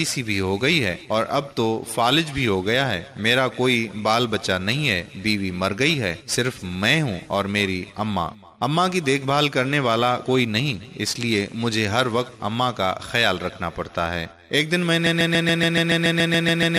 سی بھی ہو گئی ہے اور اب تو فالج بھی ہو گیا ہے میرا کوئی بال بچہ نہیں ہے بیوی مر گئی ہے صرف میں ہوں اور میری اماں اماں کی دیکھ بھال کرنے والا کوئی نہیں اس لیے مجھے ہر وقت اماں کا خیال رکھنا پڑتا ہے ایک دن میں نے